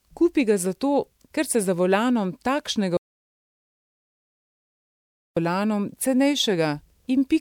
Kupi ga zato, ker se za volanom takšnega volanom cenejšega in